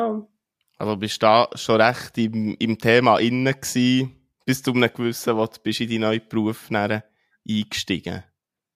Genau. Also bist du da schon recht im, im Thema innen gewesen, bis zu einem gewissen, wo bist in deinen neuen Beruf eingestiegen